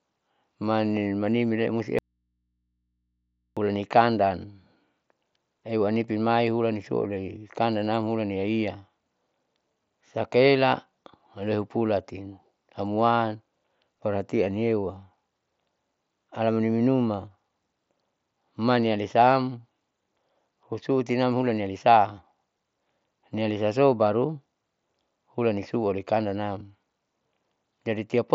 Mani manimile musti ulanikandan ewanipin mai hulanisulei kandannam hulani iyaiya sakaela leupulati hamwaan berarti anyewa alamaniminuma manialesa'am husutinam hulanialiasa nialiasaso baru hulanisua lekandan nam. jadi tiap